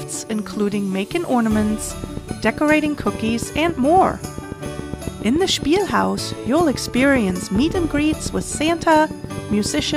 including making ornaments, decorating cookies, and more. In the Spielhaus, you'll experience meet and greets with Santa, musicians,